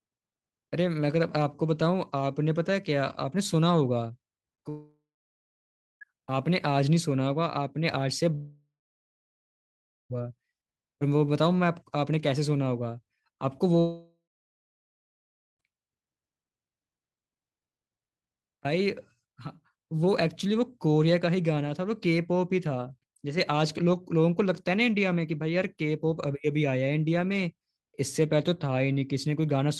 अरे मैं अगर आपको बताऊं आपने पता है क्या आपने सुना होगा आपने आज नहीं सुना होगा आपने आज से होगा और वो बताऊं मैं आप, आपने कैसे सुना होगा आपको वो भाई हाँ, वो एक्चुअली वो कोरिया का ही गाना था वो के पॉप ही था जैसे आज के लोग लोगों को लगता है ना इंडिया में कि भाई यार के पॉप अभी अभी आया है इंडिया में इससे पहले तो था ही नहीं किसी ने कोई गाना